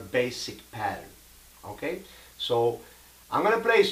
basic pattern. Okay, so I'm gonna play